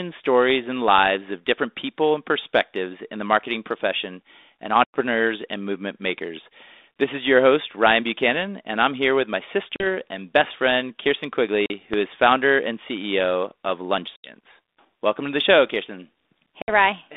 stories and lives of different people and perspectives in the marketing profession and entrepreneurs and movement makers. This is your host, Ryan Buchanan, and I'm here with my sister and best friend, Kirsten Quigley, who is founder and CEO of Lunchskins. Welcome to the show, Kirsten. Hey, Ryan.